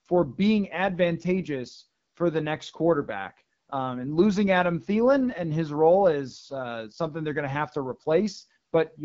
for being advantageous for the next quarterback. Um, and losing Adam Thielen and his role is uh, something they're going to have to replace, but you're